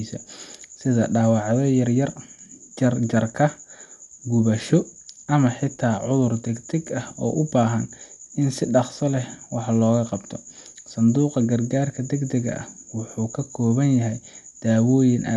sida dhaawacyo yaryar, jar jarka, gubasho, ama xitaa cudur degdeg ah oo u baahan in si dhaqso leh wax looga qabto. Sanduuqa gargaarka degdega ah wuxuu ka koobnaan karaa daawooyin